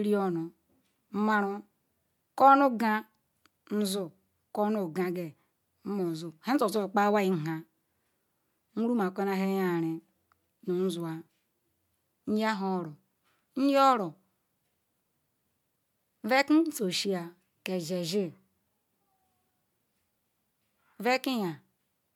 onu nmaraka-onu-gaa nsu ka-obuvgage nmosu nhe sosu bu kpa Iwaihan, nrumako nalua hiariyi nunsua nyahaoro nya-oro vekwu nso oshia shieshi vekiyam